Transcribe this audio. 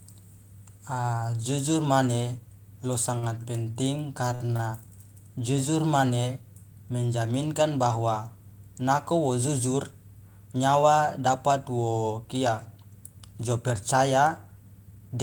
A jujur mane lo sangat penting karna jujur mane menjaminkan bahwa nako wo jujur nyawa dapat wo kia jo percaya